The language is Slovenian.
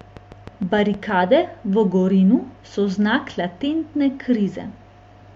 Barikade v Gorinu so znak latentne krize.